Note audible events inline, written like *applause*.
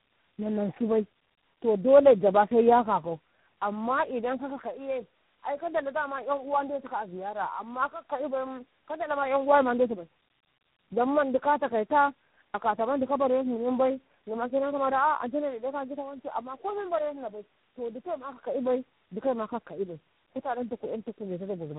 na nansi bai toh dole jaba yaka kau kaka ka'iye ndetikau a kaka kaibai *hesitation* kan ndalau ndetubai akataumemmandi ka ka bareni membai inma ka na tama nan ndene ka agita ko memma barena bai ditaima kaka iba dikaima kakaibai kutarantuku ku'yantuku metata guzuma